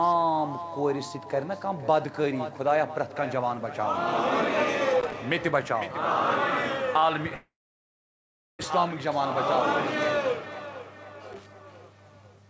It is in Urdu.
عام کوری سید کرنا کام بدکاری خدایا پرت کان جوان بچاؤ میتی بچاؤ عالمی اسلام جوان بچاؤ